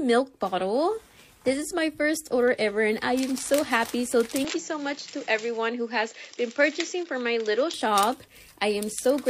milk bottle. This is my first order ever and I am so happy. So thank you so much to everyone who has been purchasing from my little shop. I am so